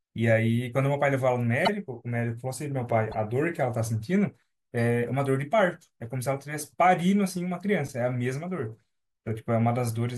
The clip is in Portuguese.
E aí, quando meu pai levou ela no médico, o médico falou assim, meu pai, a dor que ela tá sentindo é uma dor de parto. É como se ela tivesse parindo, assim, uma criança. É a mesma dor. Então, tipo, é uma das dores,